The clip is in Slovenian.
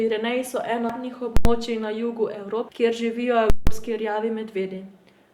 Pireneji so eno zadnjih območij na jugu Evrope, kjer živijo evropski rjavi medvedi.